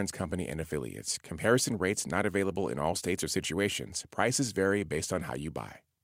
Company and Affiliates. Comparison rates not available in all states or situations. Prices vary based on how you buy.